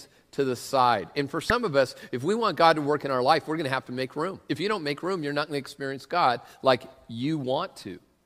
to the side. And for some of us, if we want God to work in our life, we're going to have to make room. If you don't make room, you're not going to experience God like you want to.